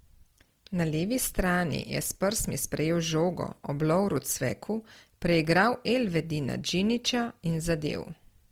Na levi strani je s prsmi sprejel žogo ob Lovru Cveku, preigral Elvedina Džinića in zadel.